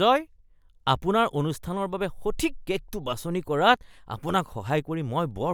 আপোনাৰ অনুষ্ঠানৰ বাবে সঠিক কে'কটো বাছনি কৰাত আপোনাক সহায় কৰি মই বৰ